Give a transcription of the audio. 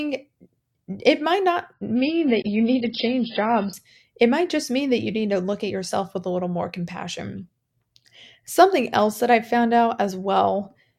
it might not mean that you need to change jobs it might just mean that you need to look at yourself with a little more compassion something else that i found out as well